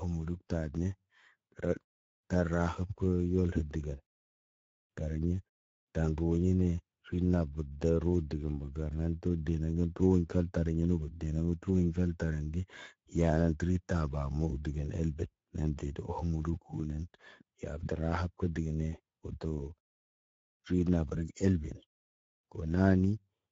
ho muluk taadene, rɔɗ tar rahab kə yolo dəgan. Tariɲa, tar ŋgəro ɲene, rit nab bab daaruu dəgən ba garna tudene tooɲ kal tariɲa nəbut dee na mətər təru yin vel tarin ɗi, yaana təri taaba mog digen elbe. Nen de tə oho muluku nen, ya af tərahab kə degene, oto, ɟuwit na vəre elben konanii.